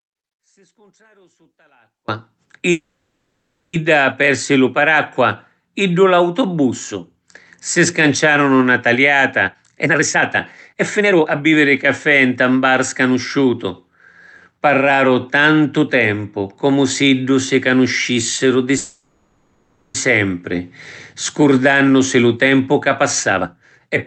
Idda persi lu paracqua, iddu l’autobussu. Si scanciarunu na taliata e na risata e fineru a biviri cafè nta ‘n bar scanusciutu. Parraru tantu tempu comu siddu si canuscissiru di sempri, scurdannusi lu tempu ca passava. E